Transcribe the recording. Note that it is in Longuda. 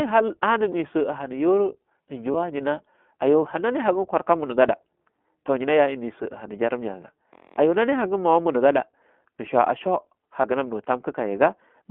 eing hal ana ne swa'a hana yura juwah nyina ayo hanani hagan kwarkah muna gadah, toh nyina yaa eing ne swa'a hanah nijarim nyal nah, a yu nane hagan mawah muna gada, eing shwa'a shoo, hagah nam no thankah kayigah,